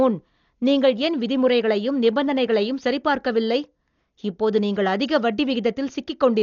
முன் நீங்கள் ஏன் விதிமுறைகளையும் நிபந்தனைகளையும் சரிபார்க்கவில்லை? இப்போது நீங்கள் அதிக வட்டி விகிதத்தில் சிக்கிக்கொண்டீர்கள்.